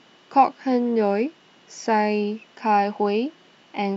Kok Heng Leun Sia Kah Hui and